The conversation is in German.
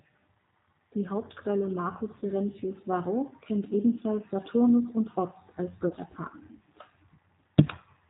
Die Hauptquelle Marcus Terentius Varro kennt ebenfalls Saturnus und Ops als Götterpaar.